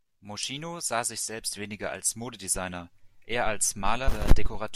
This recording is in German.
Moschino sah sich selbst weniger als Modedesigner, eher als Maler oder Dekorateur.